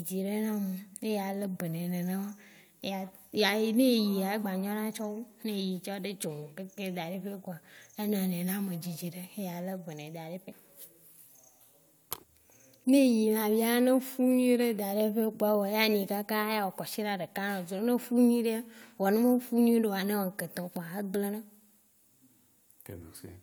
dzidzi ɖe na ame. Eya lebenɛ nene ma. Eeya ya ye eyia egba nyɔna tsɔ wu. Ne eyi tsɔ ɖe dzɔ wo keke daɖe ƒe kpɔa, enɔna na ame dzidzi ɖe. Eya lebenɛ daɖe ƒe. Ne eyi lãvia eƒu nyuiɖe daɖe ƒe kpɔ evɔ, eya nyi kaka eya wɔ kɔshiɖa ɖeka ya nɔ ve. Ne eƒu nyuiɖea vɔa ne me ƒu nyuiɖeoa ne ewɔ ŋkeke tɔ kpɔa egble na.